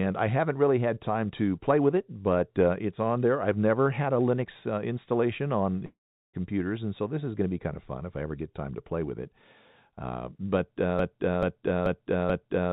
And I haven't really had time to play with it, but uh, it's on there. I've never had a Linux uh, installation on computers, and so this is going to be kind of fun if I ever get time to play with it. Uh, but new